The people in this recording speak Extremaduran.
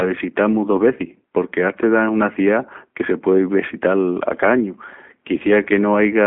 vesitemus dos vezis porque Amsterdam es una ciá que se puei vesital a ca añu, quiciá que no aiga